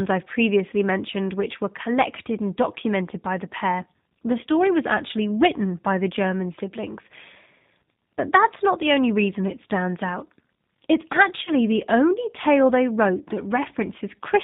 I've previously mentioned, which were collected and documented by the pair, the story was actually written by the German siblings. But that's not the only reason it stands out. It's actually the only tale they wrote that references